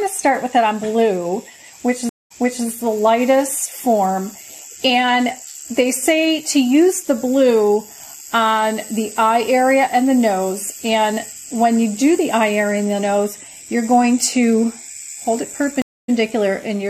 to start with it on blue, which is the lightest form. And they say to use the blue on the eye area and the nose. And when you do the eye area and the nose, you're going to hold it perpendicular and you're